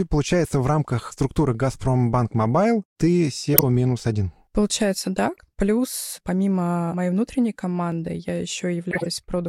получается, в рамках структуры «Газпромбанк Мобайл» ты SEO минус один. Получается, да. Плюс, помимо моей внутренней команды, я еще являюсь